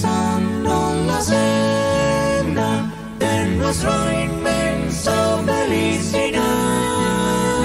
pisando la senda de nuestro inmenso felicidad.